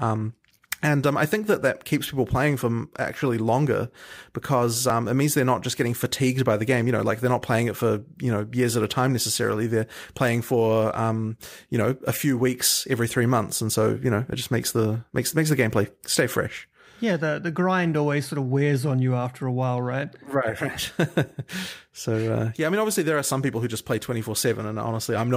Um, and um, I think that that keeps people playing for actually longer because um, it means they're not just getting fatigued by the game. You know, like they're not playing it for, you know, years at a time necessarily. They're playing for, um, you know, a few weeks every three months. And so, you know, it just makes the, makes, makes the gameplay stay fresh. Yeah, the, the grind always sort of wears on you after a while, right? Right, right. so uh, yeah, I mean, obviously there are some people who just play twenty four seven, and honestly, I'm not